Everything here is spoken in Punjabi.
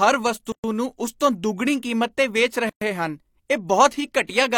ਹਰ ਵਸਤੂ ਨੂੰ ਉਸ ਤੋਂ ਦੁੱਗਣੀ ਕੀਮਤ 'ਤੇ ਵੇਚ ਰਹੇ ਹਨ। ਇਹ ਬਹੁਤ ਹੀ ਘਟੀਆ